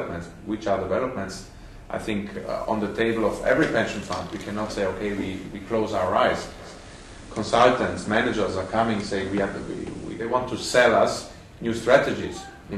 which are developments I think uh, on the table of every pension fund. We cannot say, okay, we, we close our eyes. Consultants, managers are coming saying we have, we, we, they want to sell us new strategies and